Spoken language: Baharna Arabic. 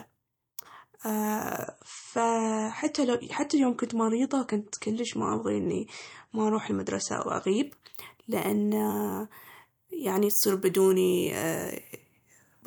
أ- فحتى لو- حتى يوم كنت مريضة كنت كلش ما أبغي اني ما اروح المدرسة أو أغيب، لأن يعني تصير بدوني